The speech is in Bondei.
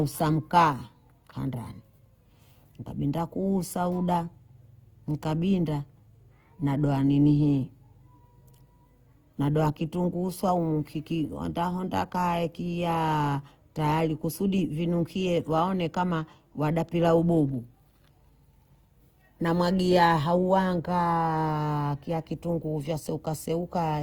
usamkaaa. Nkabinda kuusa uda, nkabinda, na doa ninihe. Na doa kitungu usuwa mkiki. Wanta honta kaya kia tayari kusudi vinukie waone kama wadapila ubugu. Na magia hawangaaa kia kitungu vyasewuka sewuka,